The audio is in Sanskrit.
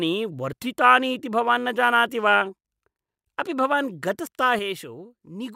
वर्धितानि इति भवान् न जानाति वा? अपि भवान् गतसप्ताहेषु